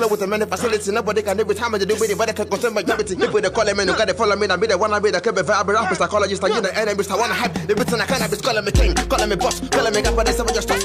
flow with the many facility. Nobody can every time How many do with it? Whether to consume my gravity. People they call me, you gotta follow me. I be the one, I be the kid, I be rap, psychologist. I you the enemies. I wanna hype. The written I can't be calling me king, calling me boss, calling me god, but that's what your stress.